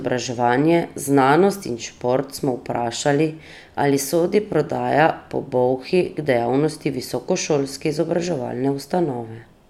izobraževanje, znanost in šport smo vprašali, ali sodi prodaja po Bolhi k dejavnosti visokošolske izobraževalne ustanove.